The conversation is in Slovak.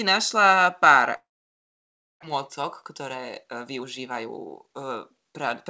našla pár pomôcok, ktoré uh, využívajú uh, pra,